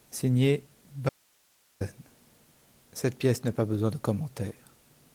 »Signé Baron ROSEN.» Cette pièce n'a pas besoin de commentaire.